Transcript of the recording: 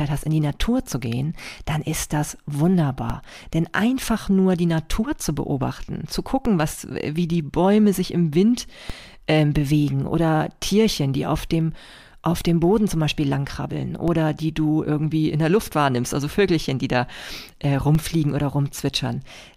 hast, in die Natur zu gehen, dann ist das wunderbar. Denn einfach nur die Natur zu beobachten, zu gucken, was, wie die Bäume sich im Wind äh, bewegen oder Tierchen, die auf dem auf dem Boden zum Beispiel langkrabbeln oder die du irgendwie in der Luft wahrnimmst, also Vögelchen, die da äh, rumfliegen oder rumzwitschern.